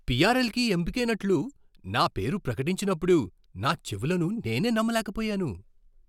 పిఆర్ఎల్కి ఎంపికైనట్లు నా పేరు ప్రకటించినప్పుడు నా చెవులను నేనే నమ్మలేకపోయాను!